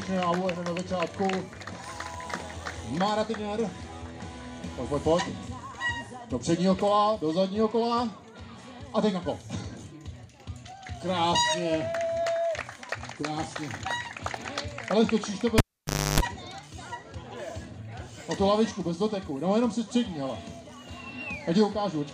všechny náboje na začátku. Mára Tyner. Pojď, pojď, pojď. Do předního kola, do zadního kola. A teď na kol. Krásně. Krásně. Ale skočíš to bez A tu lavičku, bez doteku. No jenom si střední, hele. Já ti ukážu, počkej.